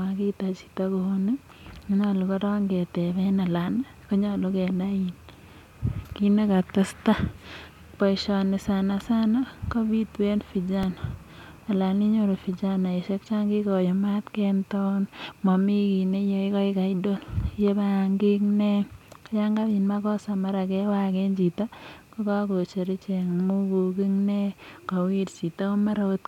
chito kuni ko nyolu kenai kit nekatestai. boisioni sanasana kopitu eng vijana ana inyoru vijana chakikoyumatkei eng town matinyei kiy neae mara ko idle tinye bangik ak yakabit makosa kewir chito ako mara